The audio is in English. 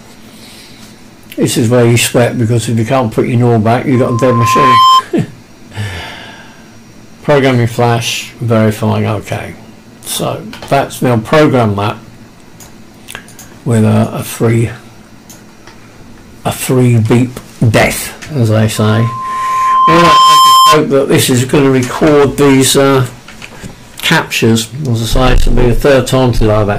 This is where you sweat because if you can't put your NOR back, you've got a dead machine. Programming flash, verifying, okay. So that's now program that with a, a free a free beep death, as they say. Right, I just hope that this is going to record these uh, captures. As I say, this will be the third time today I've had